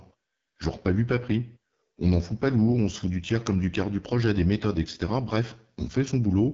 Genre pas vu, pas pris. On n'en fout pas lourd, on se fout du tiers comme du quart du projet, des méthodes, etc. Bref, on fait son boulot,